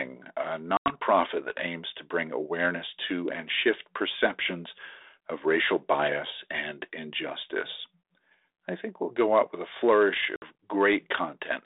a nonprofit that aims to bring awareness to and shift perceptions of racial bias and injustice. I think we'll go out with a flourish of great content.